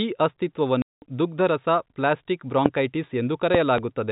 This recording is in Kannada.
ಈ ಅಸ್ತಿತ್ವವನ್ನು ದುಗ್ಧರಸ ಪ್ಲಾಸ್ಟಿಕ್ ಬ್ರಾಂಕೈಟಿಸ್ ಎಂದು ಕರೆಯಲಾಗುತ್ತದೆ.